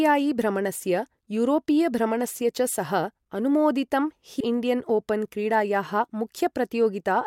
एशियाई भ्रमणस्य, यूरोपीय भ्रमणस्य च सह अनुमोदितं इण्डियन ओपन क्रीडायाः मुख्य प्रतियोगिता